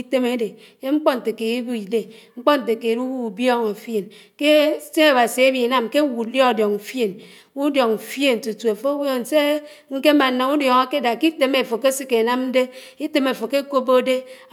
ítém ádé k’émkpó ñtékéd íbígí ídé, mkpó ñtékéd ùn’ùbuñó fión ké sé Áwásí áwinám ké áwù ùliblióñ fién ùdióñ fíén tùtù áfòwò ñsé ñkémán ñnám ùdióñóké dát k’ítém áfò késéké námdé, ídém áfó ké kòbò dé